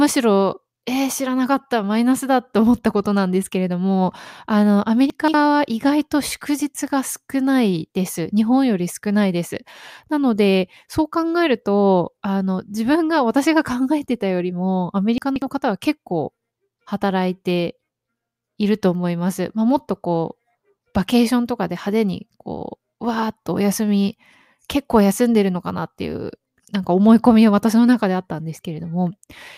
むしろえー、知らなかったマイナスだと思ったことなんですけれどもあのアメリカは意外と祝日が少ないです日本より少ないですなのでそう考えるとあの自分が私が考えてたよりもアメリカの方は結構働いていると思います、まあ、もっとこうバケーションとかで派手にこうわーっとお休み結構休んでるのかなっていうなんか思い込みは私の中であったんですけれども